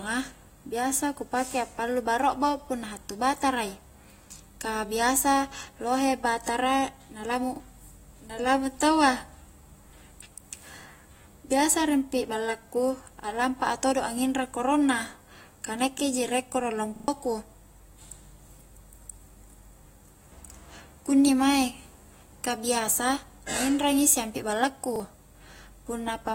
biasa ku pake apallu barobbo punna hattu batara i ka biasa lohe batara na lamu-na lamung taua biasa rampi ballaku a'lampa a todo' anginrang korongna ka nakke ji riek korong lompoku kunni mae ka biasa na inrang siampi ballaku, punna